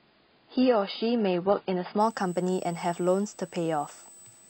he or she may work in a small company and have loans to pay off